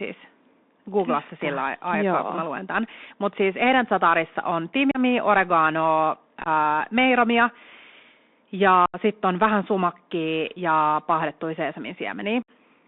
siis googlassa sillä aikaa, Joo. kun mä luen tämän. Mutta siis heidän satarissa on timjami, oregano, ää, äh, meiromia ja sitten on vähän sumakki ja pahdettuja seesamin siemeniä.